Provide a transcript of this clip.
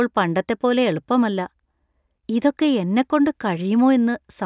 പണ്ടത്തെ പോലെ എളുപ്പമല്ല; ഇതൊക്കെ എന്നെക്കൊണ്ട് കഴിയുമോ എന്ന്